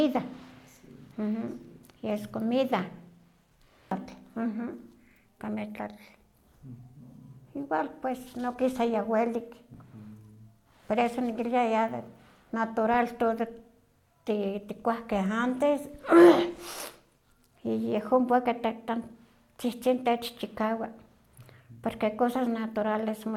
es comida, ka metlatl, igual pues no kisa ya welik, por eso nikilia ya de natural todo tikuahkeh antes y yehon pue ke tan- tzihtzin techchikawa, porque cosas naturales